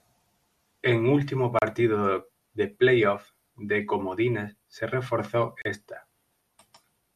En último partido de playoffs de comodines se reforzó esta.